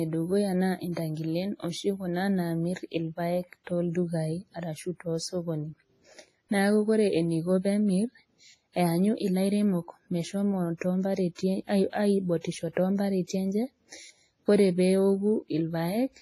dukuya naa intang'ilen oshi kuna naamir ilpaek tooldukai arashu too sokonini, neaku ore eneiko pee emir, eanyu ilairemok meshomo toompareti aibotisho too impareti enye, ore pee eoku ilpaek